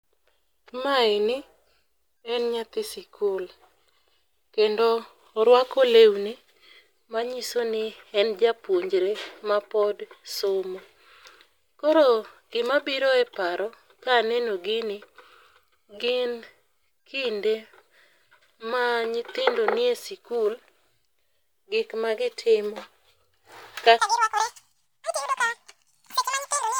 Maeni en nyathi sikul kendo orwako lewni manyiso ni en japuonjre mapod somo. Koro gima biro e paro kaneno gini gin kinde ma nyithindo ni e sikul gik ma gitimo, kaka girwakore. Aeto iyudo ka seche ma nyithindo nie